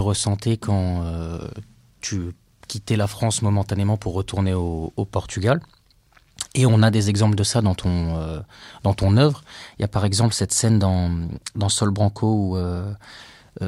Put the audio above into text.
ressentais quand tu quittais la France momentanément pour retourner au, au Portugal. Et on a des exemples de ça dans ton, euh, dans ton œuvre. Il y a par exemple cette scène dans, dans Sol Branco où euh,